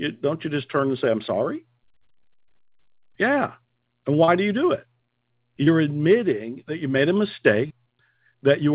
you don't you just turn and say, I'm sorry? Yeah. And why do you do it? You're admitting that you made a mistake, that you